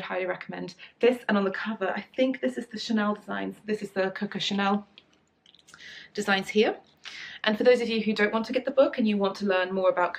highly recommend this. And on the cover, I think this is the Chanel designs. This is the Coco Chanel designs here. And for those of you who don't want to get the book and you want to learn more about